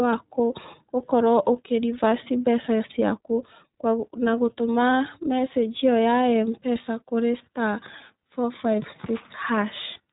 wa gũkorwo ũkĩ reverse mbeca ciaku na gũtũma mecĩnji iyo ya M-pesa kuri star four five six hash.